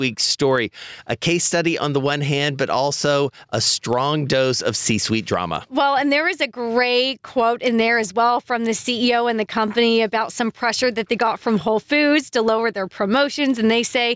Week story. A case study on the one hand, but also a strong dose of C suite drama. Well, and there is a great quote in there as well from the CEO and the company about some pressure that they got from Whole Foods to lower their promotions. And they say,